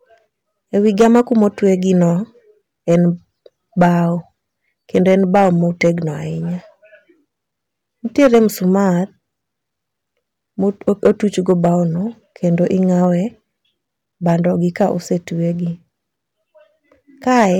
. Ewi gama kamotwegi no en bawo kendo en bawo motegno ahinya. Nitiere musmal mo motuch go bawo no kendo ing'awe bando gi kosetwegi. Kae